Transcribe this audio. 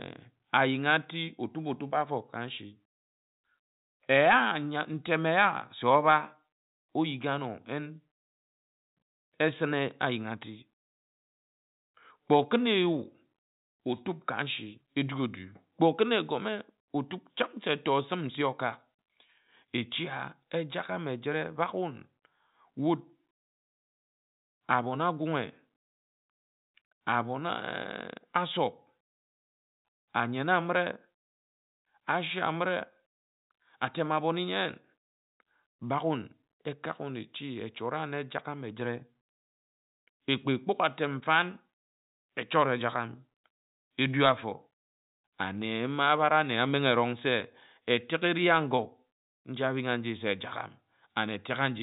ayin̄ otup otup otup afó ka nshi éya ntem éya se abá oyigha anō en esine ayin̄ ati kpe okin eyû otup ka nshi edu odu kpe okún egome otup chip se osim nsi okák echi a Ejagham ejire bȧk wun wud abon agunghe abone asob ayen amire ashé amire atem-abon-i-nyen bāk wun ekák wun echi echora wun Ejagham ejire ekpe kpughe atem fan echort Ejagham ejoe afō ane mba abare ane amenghe erong se etek eri an̄ngo nji abing a nji se Ejagham and etek aji